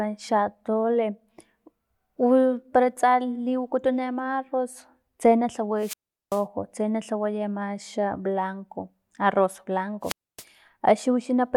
xa atole u para tsa liwakutun ama arroz tse na lhaway rojo, tse na lhaway ama xa blanco, arroz blanco, axi wix na